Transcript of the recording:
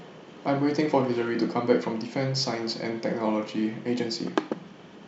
I'm waiting For Hillery to Come Back from Defence Science and Technology Agency